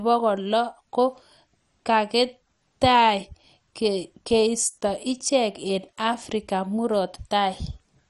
pokol loo ko kaketai keistaa icheek eng afrika Murat tai